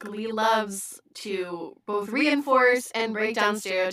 Glee loves to both reinforce and break down stereotypes